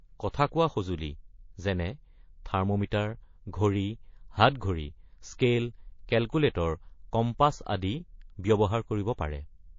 কথা কোৱা সঁজুলি যেনে থাৰ্মোমিটাৰ, ঘড়ী, হাত ঘড়ী, স্কেল, কেলকুলেটৰ, কম্পাছ আদি ব্যৱহাৰ কৰিব পাৰে।